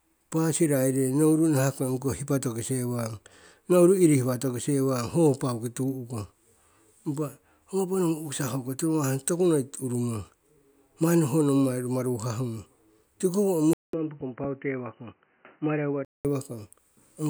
Pa sirai re nouru nahakong ongkoh hipa tokisewang, nouru irihwa tokisewang, ho pau ki tuu'kong. Impa honoponogu u'kisa tiwo ngawah toku noi urumong, manni ho nommai rumaruhah ngung, tiko hoko ong musimang pokong pau tewakong mareuwa tewakong,